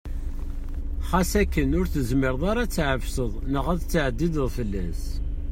Ɣas akken ur tezmireḍ ara ad t-tɛefseḍ neɣ ad t-ttɛeddiḍ fell-as.